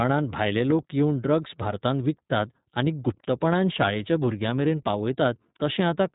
प्रमाणांत भायले लोक येवन ड्रग्स भारतांत विकतात आनीक गुप्तपणान शाळेच्या भुरग्यांमेरेन पावयतात तशें आतां